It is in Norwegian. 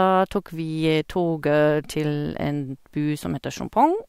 tok vi toget til en by som heter Chumphon.